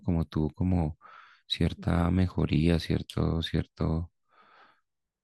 Como tuvo como cierta mejoría, cierto, cierto,